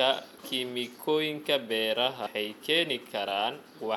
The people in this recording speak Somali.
kiimikooyinka beeraha waxay keeni karaan